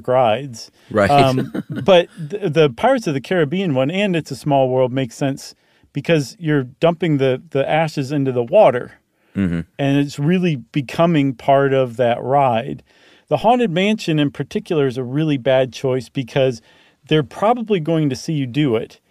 rides. Right. Um, but the, the Pirates of the Caribbean one and It's a Small World makes sense because you're dumping the the ashes into the water, mm-hmm. and it's really becoming part of that ride. The Haunted Mansion in particular is a really bad choice because they're probably going to see you do it